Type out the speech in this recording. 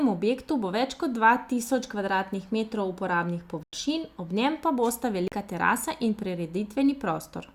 objektu bo več kot dva tisoč kvadratnih metrov uporabnih površin, ob njem pa bosta velika terasa in prireditveni prostor.